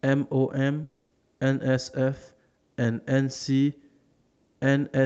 M O M N S F and N C N S